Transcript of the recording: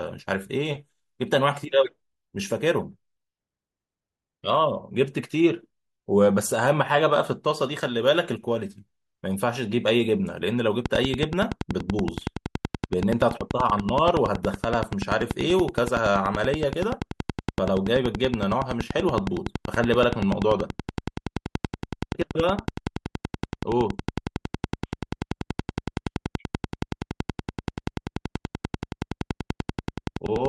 مش عارف ايه جبت انواع كتير قوي مش فاكرهم اه جبت كتير وبس اهم حاجه بقى في الطاسه دي خلي بالك الكواليتي ما ينفعش تجيب اي جبنه لان لو جبت اي جبنه بتبوظ لان انت هتحطها على النار وهتدخلها في مش عارف ايه وكذا عمليه كده فلو جايب الجبنه نوعها مش حلو هتبوظ فخلي بالك من الموضوع ده كده بقى اوه